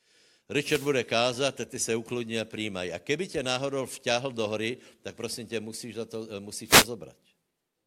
Richard bude kázat, ty se ukludni a príjmaj. A keby tě náhodou vťahl do hry, tak prosím tě, musíš, to, e, musíš to zobrať.